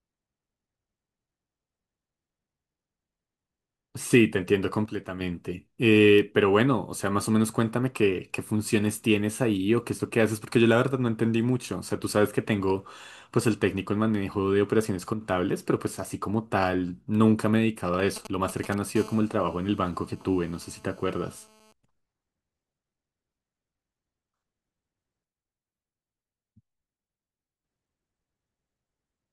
Sí, te entiendo completamente. Eh, pero bueno, o sea, más o menos cuéntame qué, qué funciones tienes ahí o qué es lo que haces, porque yo la verdad no entendí mucho. O sea, tú sabes que tengo pues el técnico en manejo de operaciones contables, pero pues así como tal, nunca me he dedicado a eso. Lo más cercano ha sido como el trabajo en el banco que tuve, no sé si te acuerdas.